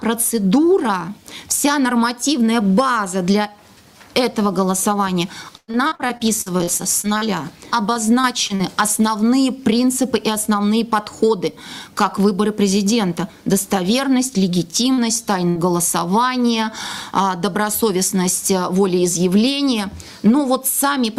процедура, вся нормативная база для этого голосования, она прописывается с нуля обозначены основные принципы и основные подходы, как выборы президента. Достоверность, легитимность, тайна голосования, а, добросовестность э, волеизъявления. Но вот сами